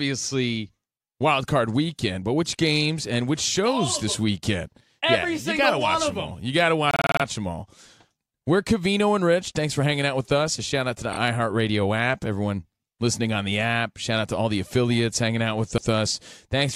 Obviously Wild Card Weekend. But which games and which shows this weekend? Every yeah, you gotta watch them, them all. You gotta watch them all. We're Covino and Rich. Thanks for hanging out with us. A shout out to the iHeartRadio app. Everyone listening on the app. Shout out to all the affiliates hanging out with us. Thanks